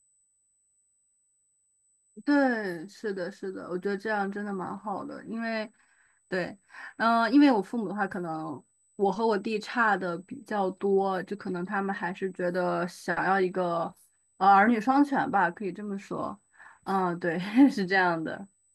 对，是的，是的，我觉得这样真的蛮好的，因为，对，嗯、因为我父母的话，可能我和我弟差的比较多，就可能他们还是觉得想要一个呃儿女双全吧，可以这么说，嗯、对，是这样的，